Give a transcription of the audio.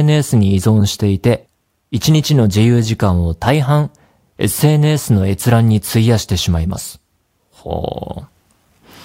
SNS に依存していて、一日の自由時間を大半 SNS の閲覧に費やしてしまいます。ほう。